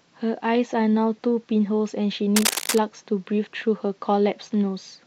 her eyes are now two pinholes and she needs plugs to breathe through her collapsed nose